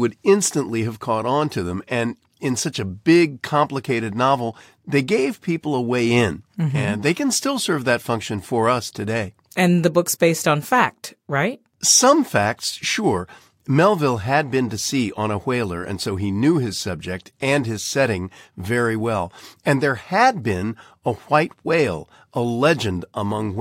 would instantly have caught on to them, and in such a big, complicated novel, they gave people a way in, mm-hmm. and they can still serve that function for us today. And the book's based on fact, right? Some facts, sure. Melville had been to sea on a whaler, and so he knew his subject and his setting very well. And there had been a white whale, a legend among